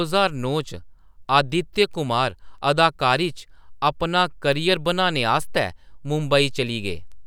ज्हार नौ च, आदित्य कुमार अदाकारी च अपना करियर बनाने आस्तै मुंबई चली गे।